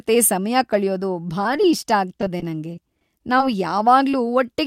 ಜೊತೆ ಸಮಯ ಕಳೆಯೋದು ಭಾರೀ ಇಷ್ಟ ಆಗ್ತದೆ ನಂಗೆ. ನಾವು ಯಾವಾಗ್ಲೂ ಒಟ್ಟಿಗೆ